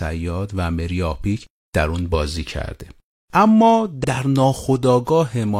سیاد و آپیک در اون بازی کرده اما در ناخودآگاه مانی